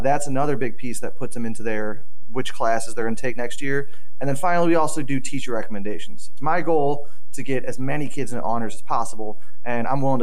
that's another big piece that puts them into their which classes they're going to take next year. And then finally, we also do teacher recommendations. It's my goal to get as many kids in honors as possible, and I'm willing to